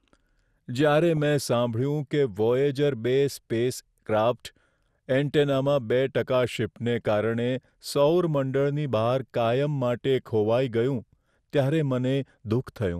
જ્યારે મેં સાંભળ્યું કે વોયેજર બે સ્પેસ ક્રાફ્ટ એન્ટેનામાં બે ટકા શિફ્ટને કારણે સૌર મંડળની બહાર કાયમ માટે ખોવાઈ ગયું, ત્યારે મને દુઃખ થયું.